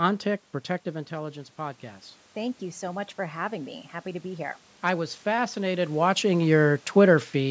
ONTIC Protective Intelligence Podcast. Thank you so much for having me. Happy to be here. I was fascinated watching your Twitter feed